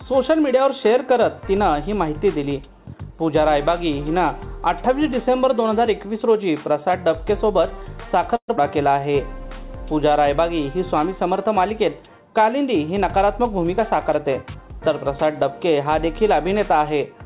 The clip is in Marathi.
सोशल मीडियावर शेअर करत तिनं ही माहिती दिली पूजा रायबागी हिनं अठ्ठावीस डिसेंबर दोन हजार एकवीस रोजी प्रसाद डबकेसोबत साखरपुडा केला आहे पूजा रायबागी ही स्वामी समर्थ मालिकेत कालिंदी ही नकारात्मक भूमिका साकारते तर प्रसाद डबके हा देखील अभिनेता आहे